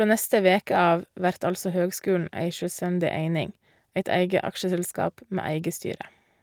Frå neste veke av vert altså høgskulen ei sjølvstendig eining, eit eige aksjeselskap med eige styre.